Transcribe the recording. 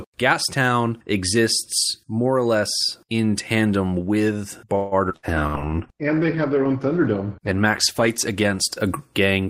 Gastown exists exists more or less in tandem with Bartertown. And they have their own Thunderdome. And Max fights against a gang